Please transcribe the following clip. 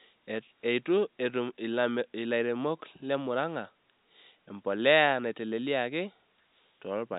Eitu etum ilairemok le Murang`a empolea naitelelieaki too irpaek.